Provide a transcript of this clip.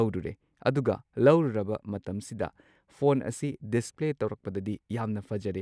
ꯂꯧꯔꯨꯔꯦ, ꯑꯗꯨꯒ ꯂꯧꯔꯨꯔꯕ ꯃꯇꯝꯁꯤꯗ ꯐꯣꯟ ꯑꯁꯤ ꯗꯤꯁꯄ꯭ꯂꯦ ꯇꯧꯔꯛꯄꯗꯗꯤ ꯌꯥꯝꯅ ꯐꯖꯔꯦ